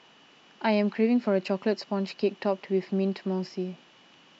I am craving for a Chocolate Sponge Cake Topped with Mint Mousse